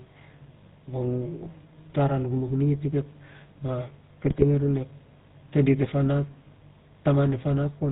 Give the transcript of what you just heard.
ni